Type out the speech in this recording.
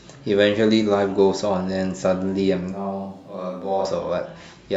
eventually life goes on and suddenly I'm now a boss or what